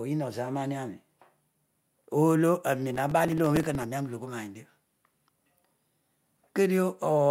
onyi ozaroari aroi olo aroem abal iloroobho aaroi eko iloyghomaridio kedio